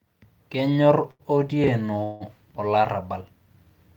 kenyor otieno olarrabal